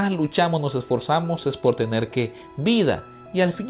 luchamos, nos esforzamos es por tener que vida. Y al fin